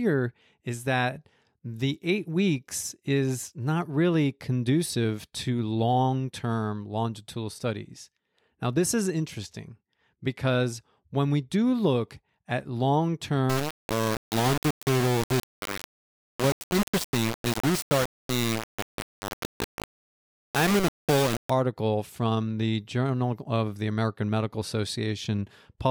here is that the eight weeks is not really conducive to long term longitudinal studies. Now, this is interesting because when we do look at long term or longitudinal history, what's interesting is we start seeing something a little bit different. I'm going to pull an article from the Journal of the American Medical Association